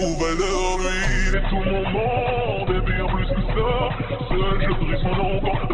valeurs. Lui, il est tout moment monde bien plus que ça. Seul je brise son nom quand